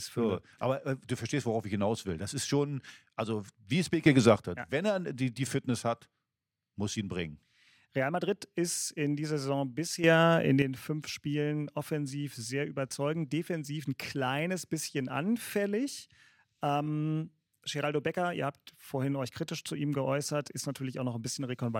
Leibesfülle. So, aber äh, du verstehst, worauf ich hinaus will. Das ist schon, also wie es Beke gesagt hat, ja. wenn er die, die Fitness hat, muss ihn bringen. Real Madrid ist in dieser Saison bisher in den fünf Spielen offensiv sehr überzeugend, defensiv ein kleines bisschen anfällig. Ähm, Geraldo Becker, ihr habt vorhin euch kritisch zu ihm geäußert, ist natürlich auch noch ein bisschen